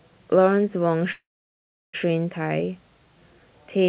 Lawrence Wong Shyun Tsai Tay